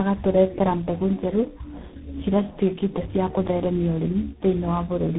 magatũretera mbegũ njerũ, ciria cituĩkite ciakũtheremia ũrĩmi thĩinĩ wa bũruri